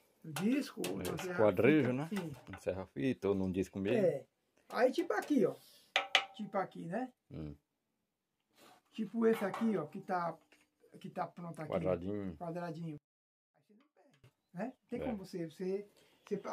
no disco. Esse quadrejo, né? Sim. No serra-fita ou num disco mesmo. É. Aí tipo aqui, ó. Tipo aqui, né? Hum. Tipo esse aqui, ó, que tá, que tá pronto aqui. Quadradinho. Quadradinho. Aí você não perde, né? Tem é. como você, você, você